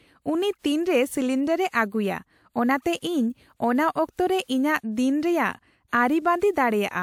ᱩᱱᱤ ᱛᱤᱱᱨᱮ ᱥᱤᱞᱤᱱᱰᱟᱨᱮ ᱟᱹᱜᱩᱭᱟ, ᱚᱱᱟᱛᱮ ᱤᱧ ᱚᱱᱟ ᱚᱠᱛᱚᱨᱮ ᱤᱧᱟᱹᱜ ᱫᱤᱱ ᱨᱮᱭᱟᱜ ᱨᱮᱭᱟᱜ ᱟᱹᱨᱤᱵᱟᱹᱫᱤ ᱫᱟᱲᱮᱭᱟᱜᱼᱟ